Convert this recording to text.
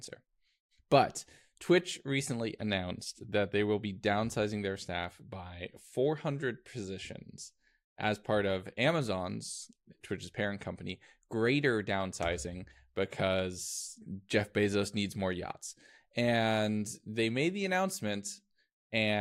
answer. But Twitch recently announced that they will be downsizing their staff by 400 positions as part of Amazon's, Twitch's parent company, greater downsizing because Jeff Bezos needs more yachts. And they made the announcement and